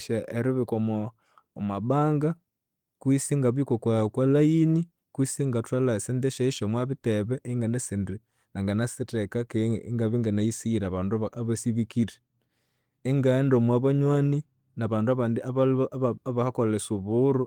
eribika omo- omwabanka, kwisi ingabika okwa okwaline, kwisi ingathwalha esyasente syayi syomwabitebe inganasi indi nanginasitheka keghe ingabya inganayisighire abandu abasibikire. Ingaghenda omwabanywani, nabandu abandi aba- abakakolha esuburu